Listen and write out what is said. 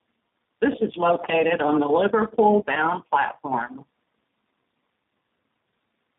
This is located on the Liverpool-bound platform.